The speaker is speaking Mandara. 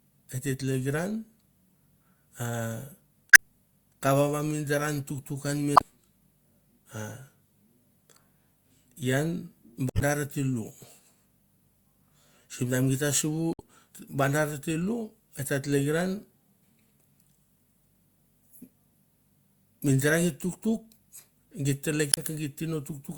et te tlekeran a kavava mi daran tuktuk an mi a ian dar ate lu, sunan git ta suvu ba dar te lu, et ta tlekeran, mi dara geit tuk- tuk geit tlekeran ke geit tino tuktuk